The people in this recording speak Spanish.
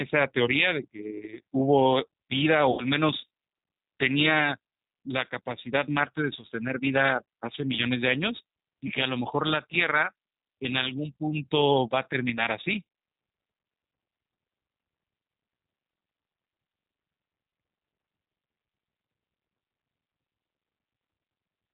esa teoría de que hubo vida o menos tenía la capacidad Marte de sostener vida hace millones de años y que a lo mejor la Tierra en algún punto va a terminar así.